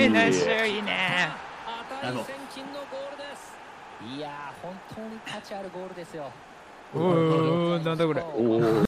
イスいいね。赤い千金のゴールです。いや本当に価値あるゴールですよ。おんなんだこれ。